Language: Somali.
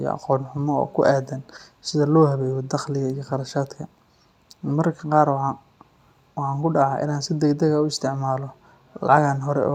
iyo aqoon xumo ku aaddan sida loo habeeyo dakhliga iyo kharashaadka. Mararka qaar waxaan ku dhacaa in aan si degdeg ah u isticmaalo lacag aanan horey